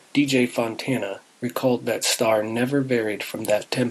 D. J. Fontana recalled that Starr never varied from that tempo.